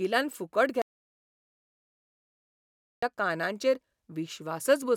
वकिलान फुकट कानांचेर विश्वासच